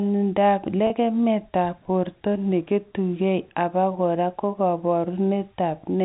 Ng'wonindab lekemetab borto neketukei obokora ko koborunetab